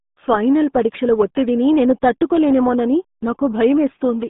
Final పరీక్షల ఒత్తిడిని నేను తట్టుకోలేనేమోనని నాకు భయమేస్తోంది.